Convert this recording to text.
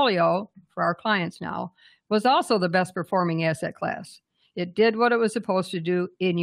portfolio for our clients now was also the best performing asset class. It did what it was supposed to do in